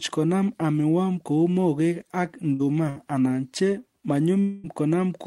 Konam armyworm kou mogek ak nduma anan che manyumnyum konam